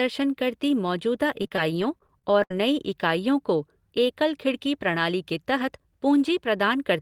प्रदर्शन करती मौजूदा इकाइयों और नई इकाइयों को एकल खिड़की प्रणाली के तहत पूँजी प्रदान